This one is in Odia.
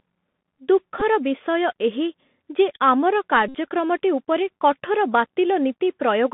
ଦୁଃଖର ବିଷୟ ଏହି ଯେ ଆମର କାର୍ଯ୍ୟକ୍ରମଟି ଉପରେ କଠୋର ବାତିଲ ନୀତି ପ୍ରୟୋଗ